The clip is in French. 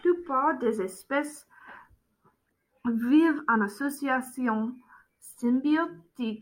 plupart des espèces vivent en association symbiotique